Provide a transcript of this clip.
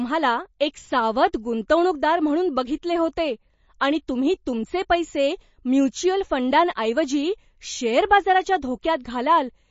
तुम्हाला एक सावध गुंतवणूकदार म्हणून बघितले होते आणि तुम्ही तुमचे पैसे म्युच्युअल फंडांऐवजी शेअर बाजाराच्या धोक्यात घालाल